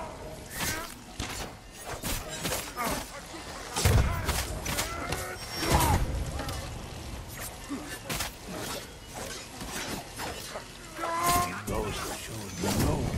It goes to show you no